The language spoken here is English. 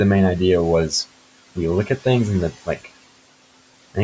the main idea was we look at things and the like. I think